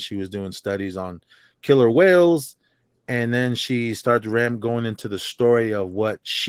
she was doing studies on killer whales. And then she starts ram going into the story of what she